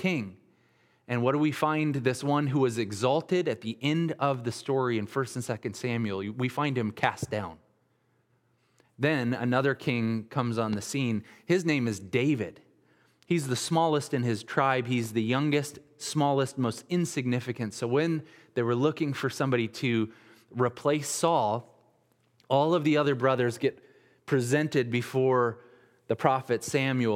king. And what do we find this one who was exalted at the end of the story in 1st and 2nd Samuel? We find him cast down. Then another king comes on the scene. His name is David. He's the smallest in his tribe. He's the youngest, smallest, most insignificant. So when they were looking for somebody to replace Saul, all of the other brothers get presented before the prophet Samuel,